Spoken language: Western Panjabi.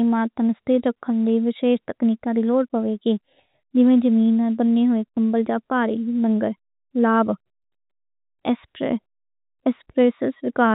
مارن لئی مخصوص تکنیکاں دی لوڑ پوے گی۔ جےمیں زمین ’تے بنن گے، کمبل یا لباس، منگروں، لاب، سپیس فلائٹس۔